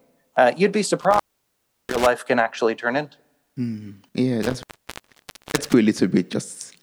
uh, you'd be life can actually turn into. Mm, yeah, go a little bit, just